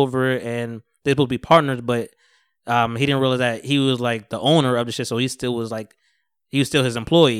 over and they're supposed to be partners, but um, he didn't realize that he was like the owner of the shit, so he still was like he was still his employee.